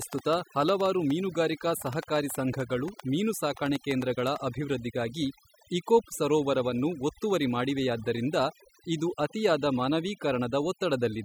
ಪ್ರಸ್ತುತ ಹಲವಾರು ಮೀನುಗಾರಿಕಾ ಸಹಕಾರಿ ಸಂಘಗಳು ಮೀನು ಸಾಕಣೆ ಕೇಂದ್ರಗಳ ಅಭಿವೃದ್ಧಿಗಾಗಿ ಇಕೊಪ್ ಸರೋವರವನ್ನು ಒತ್ತುವರಿ ಮಾಡಿವೆಯಾದ್ದರಿಂದ ಇದು ಅತಿಯಾದ ಮಾನವೀಕರಣದ ಒತ್ತಡಲ್ಲಿದೆ.